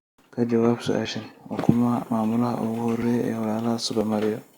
ka jawaab su'aashan waa kuma maamulaha ugu horreeya ee walaalaha super mario